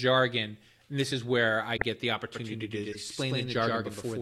jargon, and this is where I get the opportunity to explain the jargon before